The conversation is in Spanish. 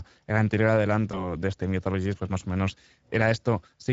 el anterior adelanto de este Mythologies, pues más o menos era esto. Seguimos